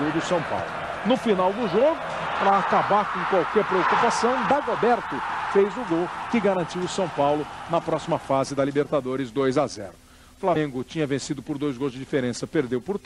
gol do São Paulo. No final do jogo, para acabar com qualquer preocupação, Dagoberto fez o gol que garantiu o São Paulo na próxima fase da Libertadores 2 a 0. Flamengo tinha vencido por dois gols de diferença, perdeu por